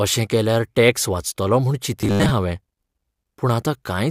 अशें केल्यार टॅक्स वाचतलो म्हूण चिंतिल्लें हांवें, पूण आतां कांयच